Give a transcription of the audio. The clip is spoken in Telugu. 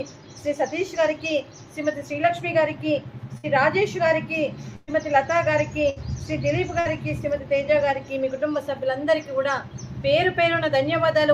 శ్రీ సతీష్ గారికి శ్రీమతి శ్రీలక్ష్మి గారికి శ్రీ రాజేష్ గారికి శ్రీమతి లతా గారికి శ్రీ దిలీప్ గారికి శ్రీమతి తేజ గారికి మీ కుటుంబ సభ్యులందరికీ కూడా పేరు పేరున ధన్యవాదాలు